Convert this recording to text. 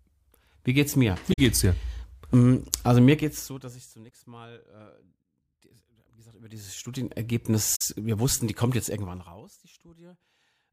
wie geht's mir? Wie geht's dir? Mm, also mir geht es so, dass ich zunächst mal, äh, wie gesagt, über dieses Studienergebnis, wir wussten, die kommt jetzt irgendwann raus, die Studie.